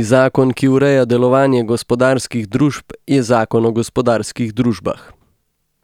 zakon, ki ureja delovanje gospodarskih družb, je zakon o gospodarskih družbah.